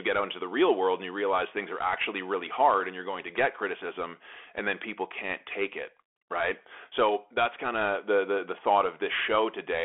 get out into the real world and you realize things are actually really hard and you're going to get criticism, and then people can't take it right? So that's kind of the, the the thought of this show today